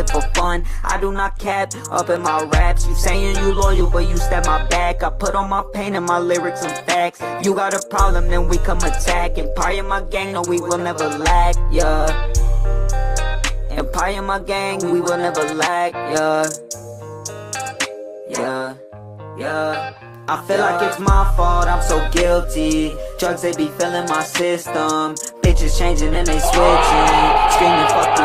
it for fun. I do not cap up in my raps. You saying you loyal, but you stab my back. I put on my pain and my lyrics and facts. You got a problem, then we come attack. Empire my gang, no, we will never lack, yeah. Empire my gang, we will never lack, yeah. Yeah. Yeah. I feel like it's my fault, I'm so guilty Drugs, they be filling my system Bitches changing and they switching Screaming, fuck the